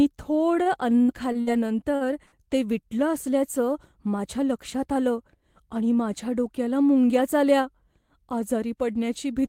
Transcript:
थोडं अन्न खाल्ल्यानंतर ते विटलं असल्याचं माझ्या लक्षात आलं आणि माझ्या डोक्याला मुंग्याच आल्या. आजारी पडण्याची